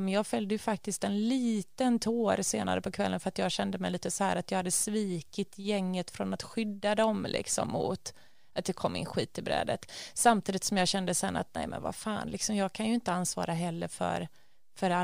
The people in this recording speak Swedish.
men jag fällde ju faktiskt en liten tår senare på kvällen för att jag kände mig lite så här att jag hade svikit gänget från att skydda dem liksom mot att det kom in skit i brädet. Samtidigt som jag kände sen att nej men vad fan, liksom, jag kan ju inte ansvara heller för, för